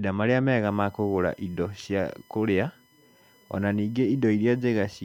marĩa mega ma kũgũra indo cia kũrĩa, ona ningĩ indo iria njega